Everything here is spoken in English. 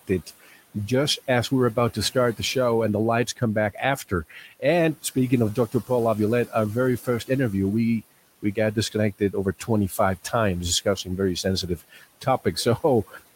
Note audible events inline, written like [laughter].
just as we were about to start the show and the lights come back after. And speaking of Dr. Paul Laviolette, our very first interview, we we got disconnected over 25 times discussing very sensitive topics. [laughs] So that's